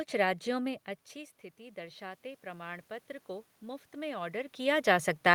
कुछ राज्यों में अच्छी स्थिति दर्शाते प्रमाण पत्र को मुफ्त में ऑर्डर किया जा सकता